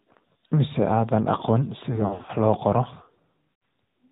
Mise aadan aqoon sida wax loo qoro?